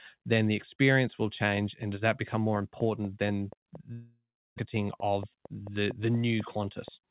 then the experience will change. And does that become more important than the marketing of the the new Qantas?